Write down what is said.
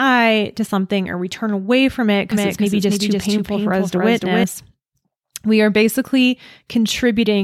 eye to something or we turn away from it because it's maybe just too painful for us to witness, we are basically contributing